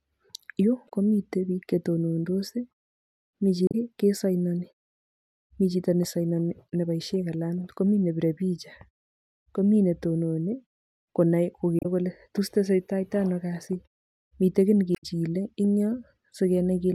Yu komite biik che tonondos mi chito ki kesainani mi chito nesainani neboisie kalamit komi nebire picha komi netononi kokere kole tos tesetaitaiano kasit. Mitei ki ne kechile ingyo sikenai kele